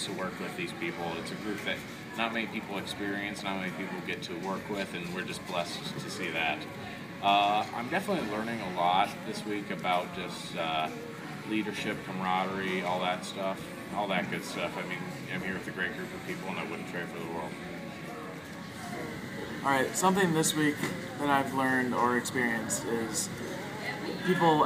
to work with these people. It's a group that not many people experience, not many people get to work with, and we're just blessed to see that. Uh, I'm definitely learning a lot this week about just uh, leadership, camaraderie, all that stuff, all that good stuff. I mean, I'm here with a great group of people, and I wouldn't trade for the world. All right, something this week that I've learned or experienced is people